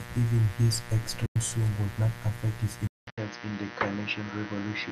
even his extreme swing would not affect his importance in the Carnation Revolution.